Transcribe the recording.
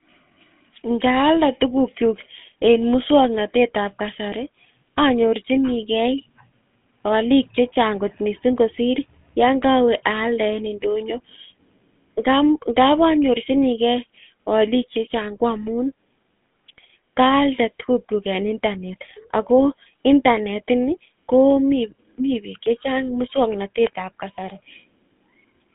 Ngaalde tukukchu eng muswagnatet ab kasari anyorchinigei olik checha'gkot kosir yo kowe aalde eng ndonyo. Ngap anyorchinigei olik checha'g ko amun kaalde tukukchuk eng internet ako internet ini komi biik chechan'g muswagnatetab kasari.